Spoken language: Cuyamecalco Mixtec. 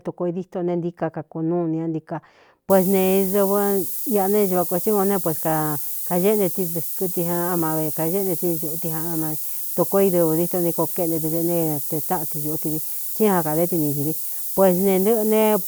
tuko i díto ne ntíka kakunúu inia ntíka pues ne dɨvɨ āꞌa ne uva kōetí ūun né pues kakañéꞌente ti dɨ̄kɨ ti an á má vi kañéꞌente ti xūꞌu ti ana vi tuko i dɨvɨ díto ni koo kéꞌnte ti teꞌnete táꞌan ti xūꞌú tivi tsí ña akādé tini ñīvi puēs ne ntɨꞌɨ ne